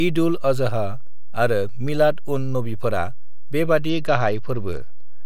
ईद-उल-अजहा आरो मिलाद-उन-नबीफोरा बेबादि गाहाय फोरबो